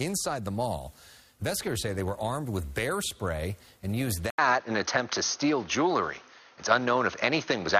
inside the mall. Investigators say they were armed with bear spray and used that in an attempt to steal jewelry. It's unknown if anything was